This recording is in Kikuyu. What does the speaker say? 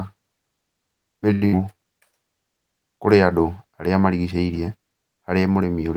mĩrimũ kũrĩ andũ arĩa marigicĩirie harĩ mũrĩmi ũrĩa